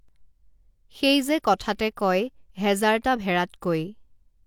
সেই যে কথাতে কয় হেজাৰটা ভেড়াতকৈ